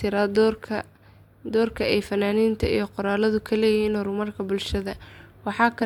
doorka ay fanka iyo qoraaladu ku leeyihiin horumarka bulshada. Waxaa kale